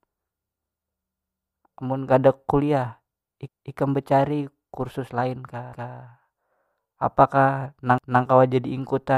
mun kada kuliah kam bacari kursus lain kah apa kah nang kawa jadi ingkutan